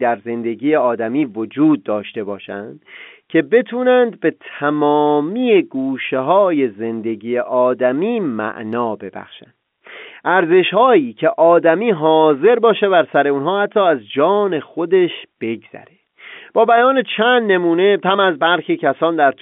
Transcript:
در زندگی آدمی وجود داشته باشند که بتونند به تمامی گوشه های زندگی آدمی معنا ببخشند ارزش هایی که آدمی حاضر باشه بر سر اونها حتی از جان خودش بگذره با بیان چند نمونه هم از برخی کسان در